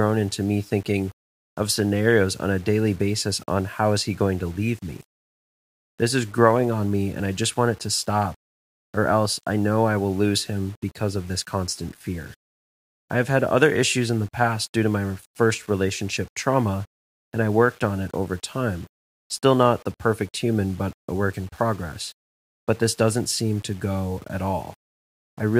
grown into me thinking of scenarios on a daily basis on how is he going to leave me? This is growing on me and I just want it to stop, or else I know I will lose him because of this constant fear. I have had other issues in the past due to my first relationship trauma, and I worked on it over time. Still not the perfect human, but a work in progress. But this doesn't seem to go at all. I really